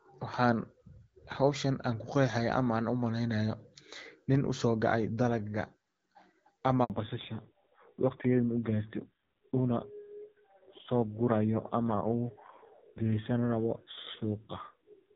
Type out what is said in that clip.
Waxaan hawshan aan ku qeexaya ama aan u maleynaya nin u so go'ay dalaga ama basasha waqtigeeda na u garte uuna so gurayo ama u geysan rabo suuqa.